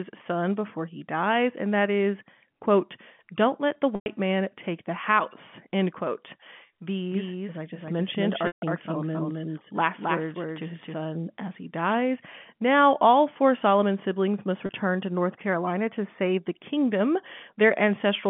son before he dies, and that is quote, don't let the white man take the house, end quote. These, as I just mentioned, are King Solomon's last words to his son as he dies. Now, all four Solomon siblings must return to North Carolina to save the kingdom, their ancestral